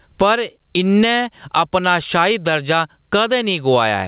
पर, इʼन्नै अपना शाही दर्जा कदें नेईं गोआया